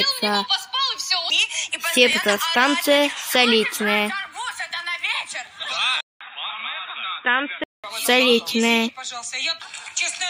Септа станция Солитная станция столетняя.